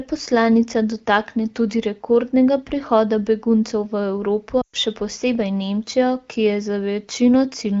veleposlanica dotakne tudi rekordnega prihoda beguncev v Evropo, še posebej Nemčijo, ki je za večino ciljna